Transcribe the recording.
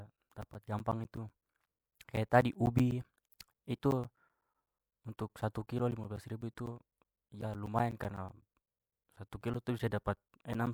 dapat gampang itu kayak tadi ubi itu untuk satu kilo lima belas ribu itu lumayan karena satu kilo itu bisa dapat enam